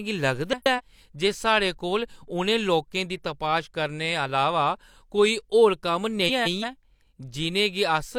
गी लगदा ऐ जे साढ़े कोल उ'नें लोकें दी तपाश करने दे अलावा कोई होर कम्म नेईं ऐ जिʼनें गी अस